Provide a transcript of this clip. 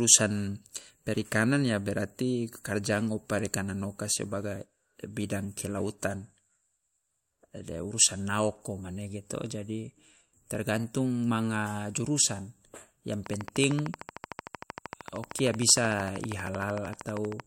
jurusan perikanan ya berarti karja ngo parikanan oka sebagai bidang kelautan dea urusan naoko manege to jadi, tergantung manga jurusan, yang penting o kia bisa i halal atau